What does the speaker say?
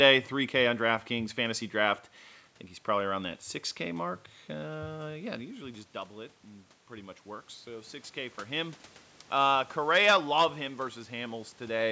today 3K on DraftKings Fantasy Draft. I think he's probably around that 6K mark. Uh, yeah, usually just double it and pretty much works. So 6K for him. Uh, Correa, love him versus Hamels today.